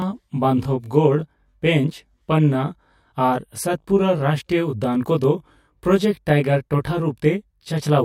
ᱵᱟᱱᱫᱷᱚᱵᱽᱜᱚᱲ, ᱯᱮᱧᱪ, ᱯᱟᱱᱱᱟ ᱟᱨ ᱥᱟᱛᱯᱩᱨᱟ ᱨᱟᱥᱴᱨᱤᱭᱚ ᱩᱫᱽᱫᱟᱱ ᱠᱚᱫᱚ ᱯᱨᱚᱡᱮᱠᱴ ᱴᱟᱭᱜᱟᱨ ᱴᱚᱴᱷᱟ ᱨᱩᱯ ᱛᱮ ᱪᱟᱪᱟᱞᱟᱣᱚᱜᱼᱟ